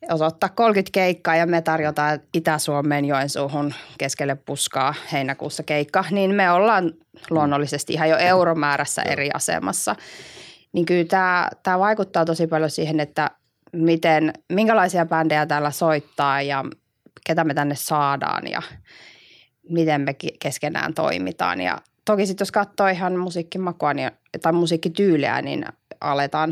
osoittaa 30 keikkaa ja me tarjotaan Itä-Suomeen Joensuuhun keskelle puskaa heinäkuussa keikka, niin me ollaan luonnollisesti ihan jo euromäärässä eri asemassa. Niin kyllä tämä, tämä vaikuttaa tosi paljon siihen, että miten, minkälaisia bändejä täällä soittaa ja ketä me tänne saadaan ja miten me keskenään toimitaan. Ja toki sitten jos katsoo ihan musiikkimakua niin, tai musiikkityyliä, niin aletaanhan